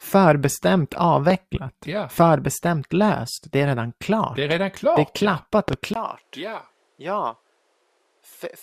Förbestämt avvecklat. Ja. Förbestämt löst. Det är redan klart. Det är redan klart. Det är klappat och klart. Ja. Ja. F